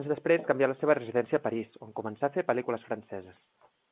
anys després canvià la seva residència a París on començà a fer pel·lícules franceses.